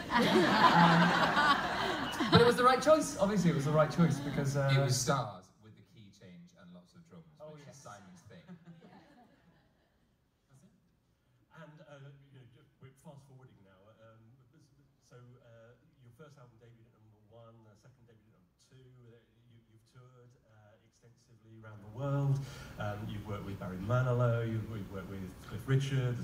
um, but it was the right choice, obviously it was the right choice because... Uh, it was Stars with the key change and lots of drums, oh, which yes. is Simon's thing. yeah. That's it. And uh, you know, we're fast forwarding now. Uh, um, so uh, your first album debuted at number one, uh, second debuted at number two. Uh, you, have toured uh, extensively around the world. Um, you've worked with Barry Manilow. You've, you've, worked with Cliff Richard. There's